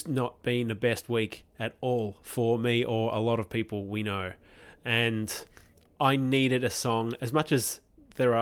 not been the best week at all for me or a lot of people we know. And I needed a song as much as there